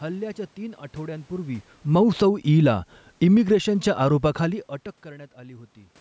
हल्ल्याच्या तीन आठवड्यांपूर्वी मौसौईला इमिग्रेशनच्या आरोपाखाली अटक करण्यात आली होती.